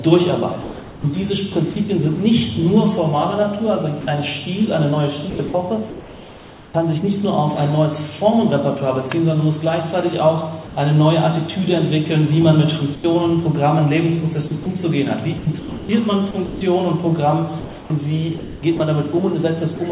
durcharbeitet. Und diese Prinzipien sind nicht nur formaler Natur, also ein Stil, eine neue Stilepoche kann sich nicht nur auf ein neues Formenrepertoire beziehen, sondern muss gleichzeitig auch eine neue Attitüde entwickeln, wie man mit Funktionen, Programmen, Lebensprozessen umzugehen hat. Wie interpretiert man Funktion und Programm und wie geht man damit um und setzt das um